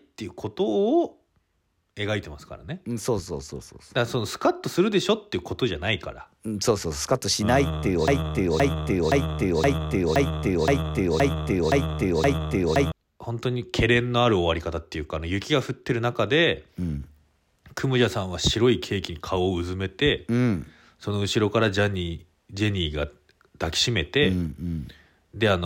ていうことを描いてますからね。そうそうそうそう。だからそのスカッとするでしょっていうことじゃないから。そうそう、スカッとしないっていうオ本当にけれんのある終わり方っていうか、雪が降ってる中で、うん、クムジャさんは白いケーキに顔をうずめて、うん、その後ろからジャニージェニーが抱きしめて、うんうんであ